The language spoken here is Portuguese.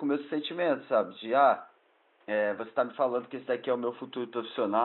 com meus sentimentos, sabe? De, ah, é, você tá me falando que esse daqui é o meu futuro profissional,